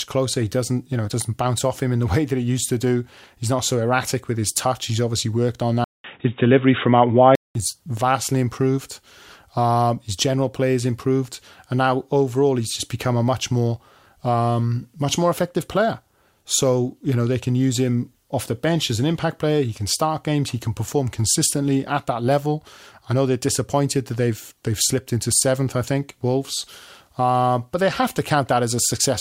closer. He doesn't, you know, it doesn't bounce off him in the way that it used to do. He's not so erratic with his touch. He's obviously worked on that. His delivery from out wide is vastly improved. Um, his general play is improved, and now overall he's just become a much more, um, much more effective player. So, you know, they can use him off the bench as an impact player. He can start games. He can perform consistently at that level. I know they're disappointed that they've they've slipped into seventh. I think Wolves, uh, but they have to count that as a successful